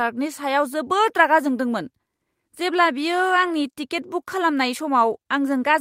क्लार्कनि सायाव जोबोद रागा जोंदोंमोन, जेब्ला बियो आंनि टिकेट बुक खालामनाय समाव आंजों